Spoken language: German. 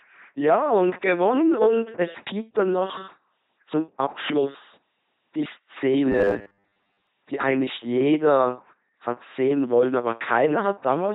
Ja, und gewonnen. Und es gibt dann noch zum Abschluss die Szene, die eigentlich jeder hat sehen wollen, aber keiner hat damals